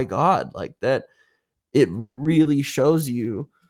god like that it really shows you